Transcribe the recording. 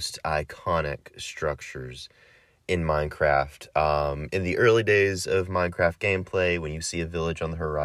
iconic structures in Minecraft. Um, in the early days of Minecraft gameplay, when you see a village on the